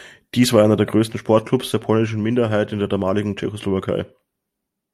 Dies war einer der größten Sportklubs der polnischen Minderheit in der damaligen Tschechoslowakei.